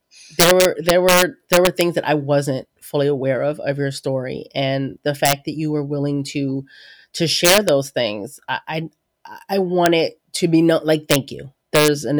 there were there were there were things that I wasn't fully aware of of your story, and the fact that you were willing to to share those things, I I, I want it to be known. like thank you. There's an